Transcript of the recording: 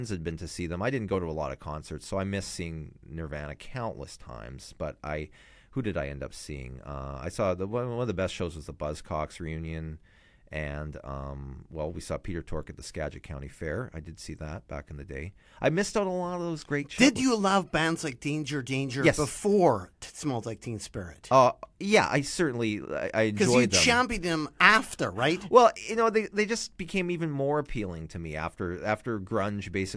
had been to see them. I didn't go to a lot of concerts, so I missed seeing Nirvana countless times. But I, who did I end up seeing? Uh, I saw the one, one of the best shows was the Buzzcocks reunion. And um, well, we saw Peter Tork at the Skagit County Fair. I did see that back in the day. I missed out on a lot of those great shows. Did you love bands like Danger Danger yes. before It Smells Like Teen Spirit? Uh, yeah, I certainly I, I enjoyed them. Because you championed them after, right? Well, you know, they, they just became even more appealing to me after after grunge